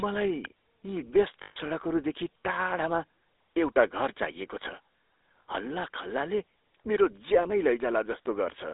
मलाई यी व्यस्त सडकहरूदेखि टाढामा एउटा घर चाहिएको छ, हल्लाखल्लाले मेरो ज्यानै लैजाला जस्तो गर्छ।"